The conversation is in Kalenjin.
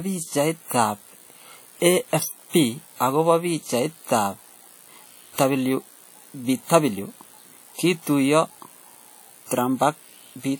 pichait ap, AFP agopo pichait ap, Bw kituyo trumpak Bw